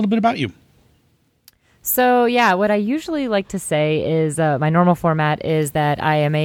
little bit about you. So, yeah, what I usually like to say is uh, my normal format is that I am a